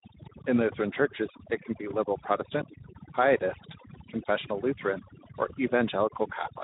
In Lutheran churches it can be liberal Protestant, pietist, confessional Lutheran, or evangelical Catholic.